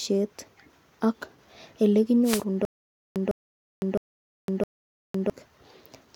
ak ele kinyorundo